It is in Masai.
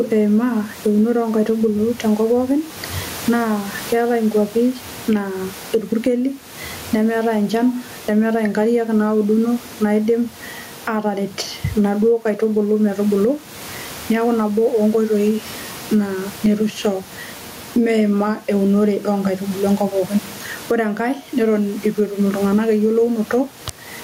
eimaa eurone oonkaitubulu tenkop pookin naa keetai enchan nemeetai inkariak naauduno naidim ataret inaduo kaitubulu metubulu neeku nabo oonkoitoi neitu eisho meima eunore oonkaitubulu enkop pookin ore enkae neton eton aitu etum iltung'anak eng'eno